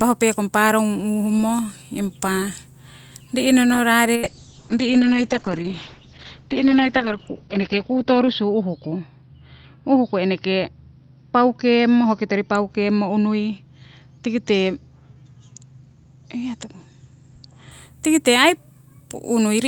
ho pekong paaro ngung uuhummo, impa rinono, raare ri'nono noita kori eneke kutorusu uhuku. Uhuku eneke paukemmo ho kitori paukemmo unui tikite aii unui